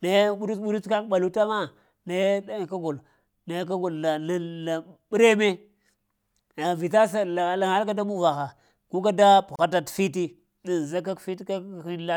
naye ɓuruts-ɓuruts kək ɓalutama naye kagol, naye kagol na-na nda bəreme ah vita sa lagalaka daŋ muvaha guka da pəghata tə fiti diza kəg fit lata